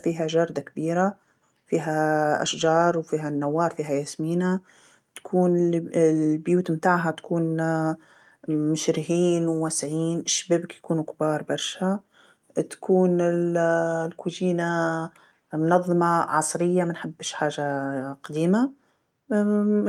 فيها جرده كبيره، فيها أشجار وفيها نوار فيها ياسمينه، تكون البيوت متاعها تكون مشرحين وواسعين، الشبابك يكونو كبار برشا، تكون ال- الكوزينه منظمه عصريه مانحبش حاجه قديمه ويكون